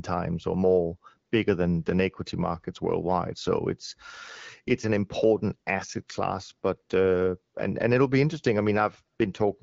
times or more bigger than than equity markets worldwide. So it's it's an important asset class, but uh, and and it'll be interesting. I mean, I've been talking